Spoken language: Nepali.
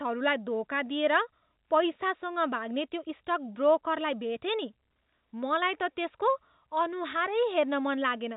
धोका दिएर पैसासँग भाग्ने त्यो स्टक ब्रोकरलाई भेटेँ नि। मलाई त त्यसको अनुहारै हेर्न मन लागेन।